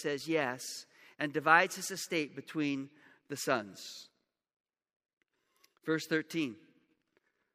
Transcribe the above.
says yes, and divides his estate between the sons. Verse 13.